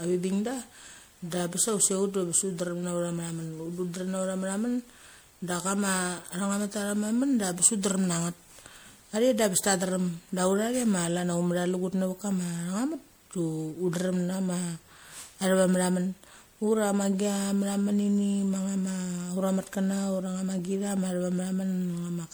avibingda, da bes a usek ut de bes drem nacautha mathamun. Ut du drem nacua autha mechamen, daka ma thangnechameta thava mechamen da abes ut drem nget. Athie de bes ta drem de ut athe ma chlam umecha lugut necha ve kama tha ngn echa met, du ut drem nama athavemechamen ura ma gicha mecha men ini ma chama ura metkena ura cha ma gi cha ma tha va mechamen a chama